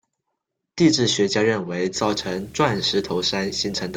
地质学家认为造成钻石头山形成的